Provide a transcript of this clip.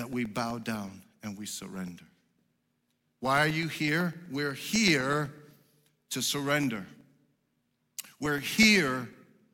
that we bow down and we surrender. Why are you here? We're here to surrender. We're here